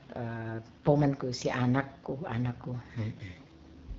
pomenku si anak, anaku anaku.